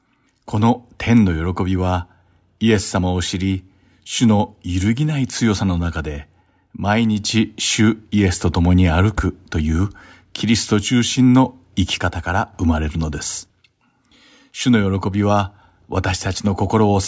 この天の喜びはイエス様を知り、主の揺るぎない強さの中で、毎日主イエスと共に歩くというキリスト中心の生き方から生まれるのです。主の喜びは私たちの心を